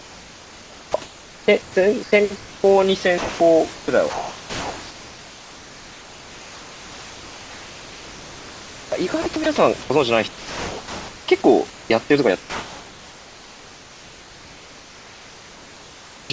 なんか、せ、せ、専攻に専攻ぐらいは出てましたね。なんか意外と皆さん存知ない人しかいないんですけど、結構やってるとかやってて、自